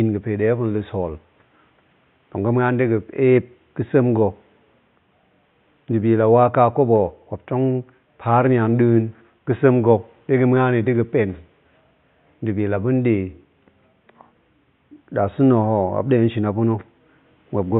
pe ga̱ ɗe muop la̱ sool. la ga̱ ma̱an da̱ ga̱ eep ga̱ sem ga̱, dibi la waƙa kobo o, muop tong paar ni a nɗin ga̱ sem ga̱ ɗe ga̱ ma̱an ni da̱ ga̱ pen, dibi la ba̱n ɗe. nasa̱na̱ ho, muop ɗe shin i a pa̱na̱ muop